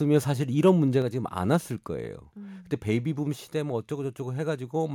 사실 이런 문제가 지금 안 왔을 거예요. 음. 그때 베이비붐 시대 뭐 어쩌고 저쩌고 해가지고